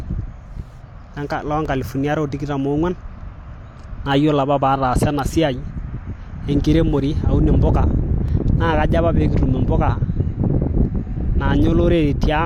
loonkalifuni are otikitam oong'uan naayiolo apa paataasa ena siai enkiremore aun impuka naa kajo apa peekitum impuka naanya olorere tiang